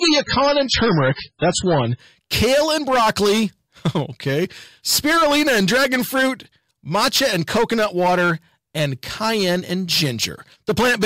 yacon, and turmeric. That's one. Kale and broccoli. Okay. Spirulina and dragon fruit. Matcha and coconut water. And cayenne and ginger. The plant